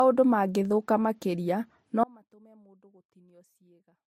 Maũndu mangĩthũka makĩria, no